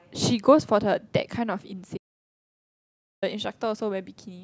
she goes for the that kind of insane the instructor also wearing bikini